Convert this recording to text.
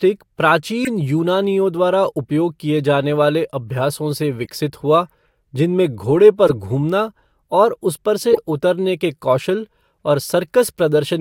प्राचीन यूनानियों द्वारा उपयोग किए जाने वाले अभ्यासों से विकसित हुआ जिनमे घोड़े पर घूमना और उस पर से उतरने के कौशल और सर्कस प्रदर्शन